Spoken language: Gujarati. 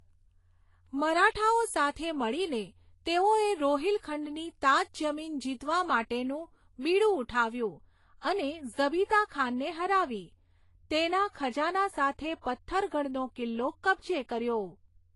મરાઠાઓ સાથે મળીને, તેઓએ રોહિલખંડની તાજ જમીન જીતવા માટેનુંં બીડું ઉઠાવ્યું અને ઝબિતા ખાનને હરાવી, તેના ખજાના સાથે પથ્થરગઢનો કિલ્લો કબજે કર્યો.